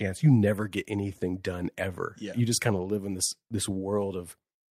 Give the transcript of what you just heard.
chance you never get anything done ever. Yeah. You just kind of live in this this world of